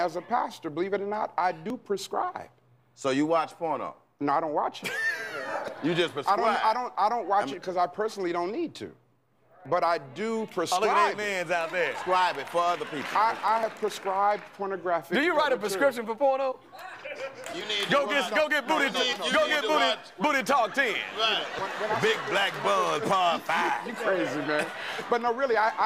as a pastor, believe it or not, I do prescribe. So you watch porno? No, I don't watch it. you just prescribe. I don't. I don't. I don't watch I mean, it because I personally don't need to but I do prescribe. Oh, man's out there. Prescribe it for other people. I, I have prescribed pornographic. Do you write a prescription for porno? You need go get go get booty go get booty booty talk ten. Right. When, when Big black bun par five. You crazy man. But no, really, I,